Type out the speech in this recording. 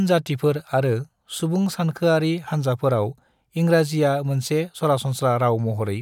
जातीफोर आरो सुबुंसानखोआरि हानजाफोराव इंराजिया मोनसे सरासनस्रा राव महरै